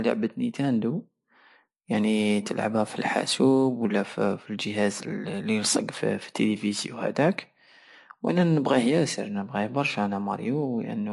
لعبة نيتاندو يعني تلعبها فالحاسوب ولا فالجهاز الي يلصق فالتليفيزيو هداكوأنا نبغيه ياسر نبغيه برشى هدا ماريو